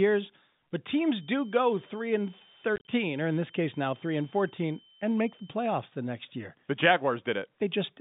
years. But teams do go three and thirteen, or in this case now three and fourteen, and make the playoffs the next year. The Jaguars did it. They just